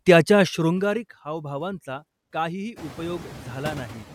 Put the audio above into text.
त्याच्या शृंगारिक हावभावांचा काहीही उपयोग झाला नाही.